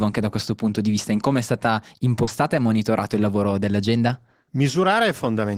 anche da questo punto di vista in come è stata impostata e monitorato il lavoro dell'agenda? Misurare è